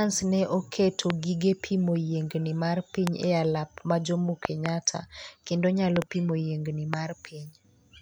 ne oketo gige pimo yiengni mar piny e alap ma Jomokenyatta kendo nyalo pimo yiengni mar piny